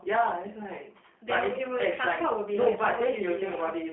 ya that's why but it's at like no but then you think about it's